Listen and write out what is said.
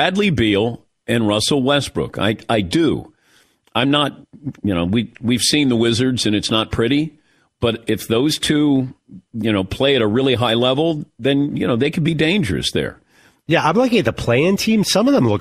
Bradley Beal and Russell Westbrook. I I do. I'm not. You know, we we've seen the Wizards, and it's not pretty. But if those two, you know, play at a really high level, then you know they could be dangerous there. Yeah, I'm looking at the playing team. Some of them look